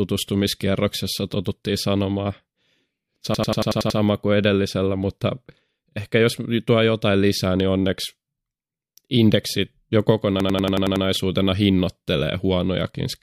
tutustumiskierroksessa totuttiin sanomaan sama kuin edellisellä, mutta ehkä jos tuo jotain lisää, niin onneksi indeksit jo kokonaisuutena hinnoittelee huonojakin